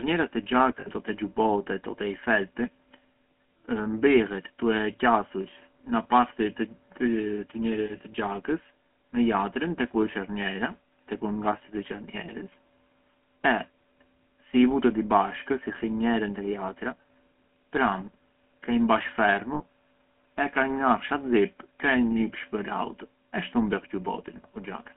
Çerniera te xhakët o te xhubotet o te i felpi mbyllet tue qasur na parti të njerë- të xhakës te ku ë çerniera te ku ë ngasti të çernierës e si i vu të dy bashkë, si hinë njerën te jatra, pra’ ka i mbash fermu e ka rnarsh a zip e ka ngjipsh për autu e ‘shut mbyll xhubotin o xhakën.